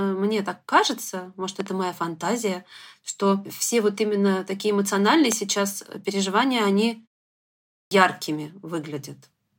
мне так кажется, может, это моя фантазия, что все вот именно такие эмоциональные сейчас переживания, они яркими выглядят.